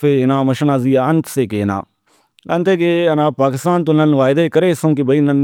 ہرفے ہنا مَش ئنا زیہا انت سے کہ ہنا انتئے کہ ہنا پاکستان تو نن وعدہ ئے کریسُن کہ بھئی نن